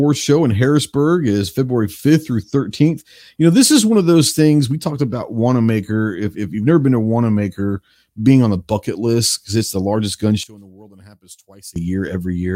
show in Harrisburg is February 5th through 13th. You know, this is one of those things we talked about Wanenmacher. If, if you've never been to Wanenmacher, being on the bucket list because it's the largest gun show in the world and happens twice a year every year.